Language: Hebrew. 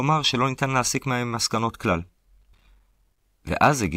לומר שלא ניתן להסיק מהם מסקנות כלל. ואז הגיע